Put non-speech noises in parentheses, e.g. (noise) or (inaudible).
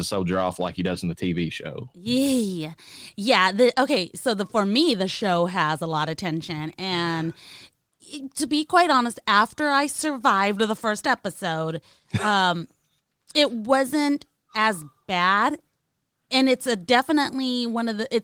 the soldier off like he does in the TV show. Yeah. Yeah. The, okay. So the for me, the show has a lot of tension. And to be quite honest, after I survived the first episode, um, (laughs) it wasn't as bad. And it's a definitely one of the it's